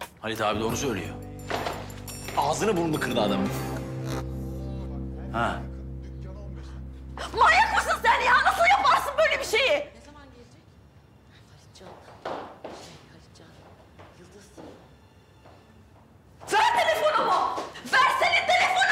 Halit abi doğru söylüyor. Ağzını burnunu kırdı adamın. Ha. Manyak mısın sen ya? Nasıl yaparsın böyle bir şeyi? Ne zaman gelecek? Halit Can. Halit Can. Yıldız. Ver telefonumu! Versene telefonumu!